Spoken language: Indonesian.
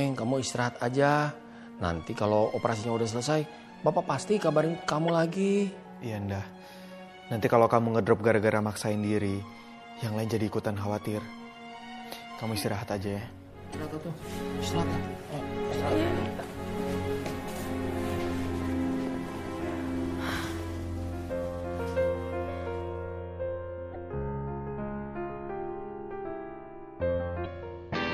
Kamu istirahat aja. Nanti kalau operasinya udah selesai, Bapak pasti kabarin kamu lagi. Iya, ndah. Nanti kalau kamu ngedrop gara-gara maksain diri, yang lain jadi ikutan khawatir. Kamu istirahat aja ya. Istirahat tuh. Istirahat. Eh, iya. istirahat.